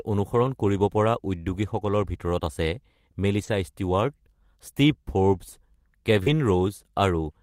অনুসৰণ কৰিব পৰা উদ্যোগীসকলৰ ভিতৰত আছে Melissa Stewart, Steve Forbes, Kevin Rose, আৰু